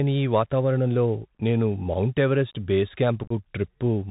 లేని ఈ వాతావరణంలో నేను మౌంట్ ఎవరెస్ట్ బేస్ క్యాంపుకు ట్రిప్పు